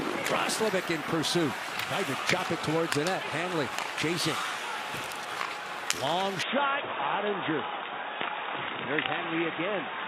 Roslovic in pursuit. Tried to chop it towards the net. Hanley chasing. Long shot. Oettinger. There's Hanley again.